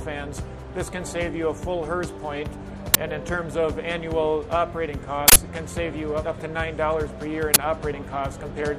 fans, this can save you a full HERS point, and in terms of annual operating costs, it can save you up to $9 per year in operating costs compared